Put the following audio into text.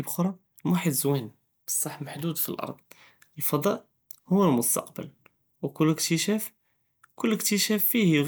אוכר, מוחיט זוין, ולקין מח'דוד פי אלארד, אלפדאא הוא אלמוסטאקבל וקול אקטשאפ פיה